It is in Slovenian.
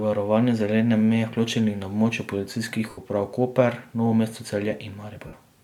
varovanje zelene meje vključili na območju policijskih uprav Koper, Novo mesto, Celje in Maribor.